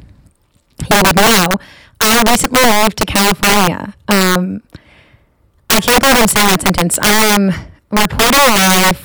you would know. I recently moved to California. Um, I can't believe I'm saying that sentence. I am reporting live